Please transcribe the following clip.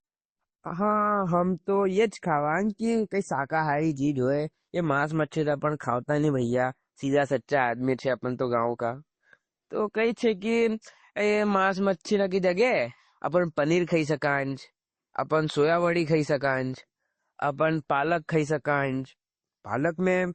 हाँ, हम तो येच खावाँ कि कई साकहारी चीज होए। ये मास मच्चित अपन खाओता नहीं भाईया सिजा सच्चा आदमेच हज। अपन तो गाओं का तो कही छे कि ये मास मच्चित की जगे अपन पनीर खाई सकाँज, अपन सोयावडी खाई सकाँज अपन पालक खाई सकाँज, पालक में